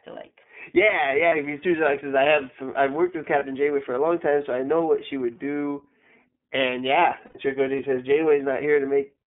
to like. Yeah, yeah. He's too like I have I've worked with Captain Janeway for a long time, so I know what she would do, and yeah. Chakotay says Janeway's not here to make